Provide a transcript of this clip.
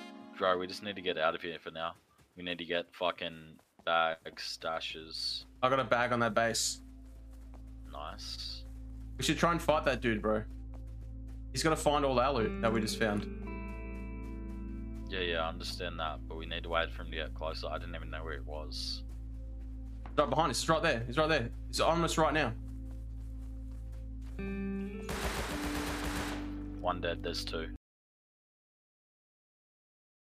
Bro, we just need to get out of here for now. We need to get fucking bag stashes. I got a bag on that base. Nice. We should try and fight that dude, bro. He's got to find all our loot that we just found. Yeah, yeah, I understand that, but we need to wait for him to get closer. I didn't even know where it was. Right behind us. right there. He's right there. He's on us right now. One dead. There's two.